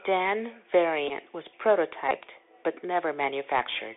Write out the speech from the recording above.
sedan variant was prototyped but never manufactured.